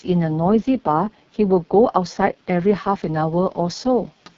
in a noisy bar he would go outside every half an hour or so